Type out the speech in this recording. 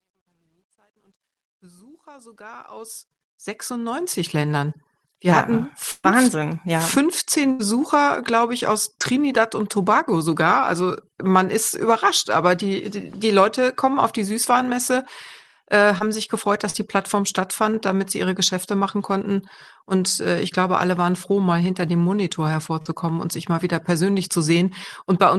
diesen Pandemiezeiten und Besucher sogar aus 96 Ländern. Wir ja, hatten fünf, Wahnsinn, ja. 15 Besucher, glaube ich, aus Trinidad und Tobago sogar. Also man ist überrascht, aber die, die, die Leute kommen auf die Süßwarenmesse äh, haben sich gefreut, dass die Plattform stattfand, damit sie ihre Geschäfte machen konnten. Und äh, ich glaube, alle waren froh, mal hinter dem Monitor hervorzukommen und sich mal wieder persönlich zu sehen. Und bei uns